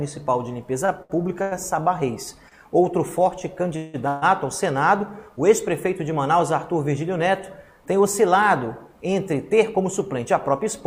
municipal de limpeza pública, Sabá Reis. Outro forte candidato ao Senado, o ex-prefeito de Manaus, Arthur Virgílio Neto, tem oscilado entre ter como suplente a própria